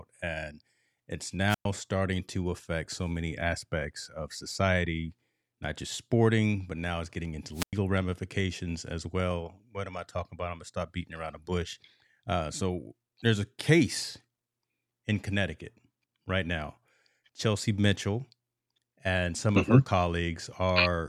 and it's now starting to affect so many aspects of society, not just sporting, but now it's getting into legal ramifications as well. What am I talking about? I'm gonna stop beating around the bush. Uh, so there's a case in Connecticut right now. Chelsea Mitchell and some mm-hmm. of her mm-hmm. colleagues are